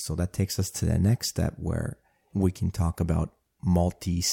so that takes us to the next step where we can talk about multi